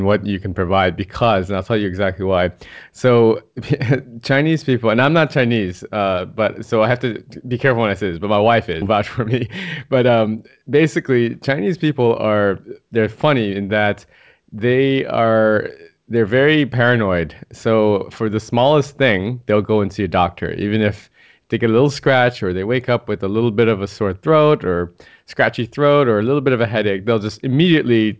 what you can provide because and I'll tell you exactly why. So Chinese people and I'm not Chinese, uh, but so I have to be careful when I say this, but my wife is vouch for me. But um, basically Chinese people are they're funny in that they are they're very paranoid. So for the smallest thing, they'll go and see a doctor, even if they get a little scratch or they wake up with a little bit of a sore throat or scratchy throat or a little bit of a headache, they'll just immediately